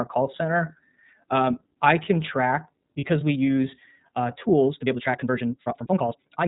call center, um, I can track because we use uh, tools to be able to track conversion from from phone calls. I